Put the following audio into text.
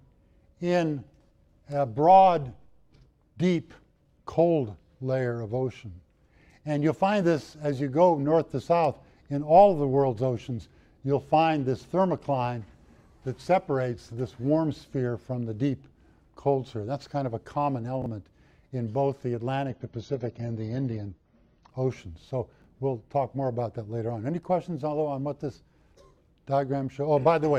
in a broad, deep, cold layer of ocean. And you'll find this as you go north to south in all of the world's oceans, you'll find this thermocline that separates this warm sphere from the deep cold sphere. That's kind of a common element in both the Atlantic, the Pacific, and the Indian Oceans. So we'll talk more about that later on. Any questions, although, on what this diagram show, oh, by the way,